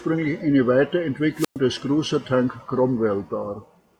ursprünglich eine Weiterentwicklung des Cruiser Tank Cromwell dar.